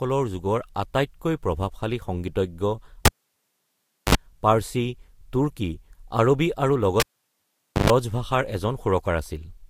যুগৰ আটাইতকৈ প্ৰভাৱশালী সংগীতজ্ঞ পাৰ্চী, তুৰ্কী, আৰবী আৰু লগতে ব্ৰজ ভাষাৰ এজন সুৰকাৰ আছিল।